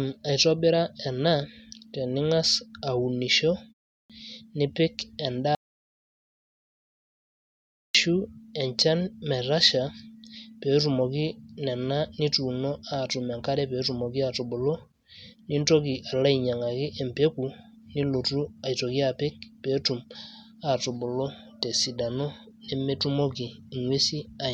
aitobira ena tening`as aunisho nipik endaa nirreshu enchan metasha peetumoki nena nituuno atum enkare peetumoki aatubulu nintoki alo ainy`iang`aki empeku nilotu aitoki apik peetum atubulu tesidano nemetumoki ing`uesi